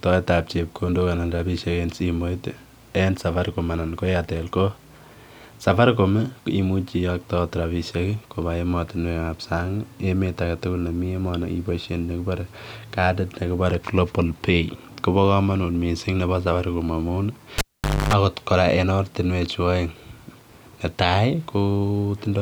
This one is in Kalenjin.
kayoktoetab chepkondok anan rabishek en simoit en safaricom anan nebo airtel ko safaricom imuchi iyoktot robishek koba emotinwekab sang' ana emet age tugul nemi emeni iboishen nekibore katit nekibore [global pay kobo kamanut mising' nebo safaricom amun akot kora en ortinwek chu oeng' netai kotindoi